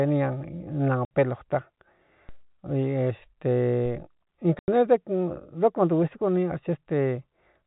ni ña napelota vi ste in ne ddóko ntūu i síkun ni asī éste